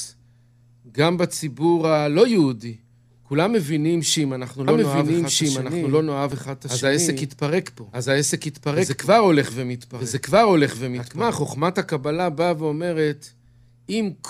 גם בציבור הלא יהודי, כולם מבינים שאם אנחנו לא נאהב אחד את השני, אז העסק יתפרק פה. וזה כבר הולך ומתפרק. רק מה, חוכמת הקבלה באה ואומרת, אם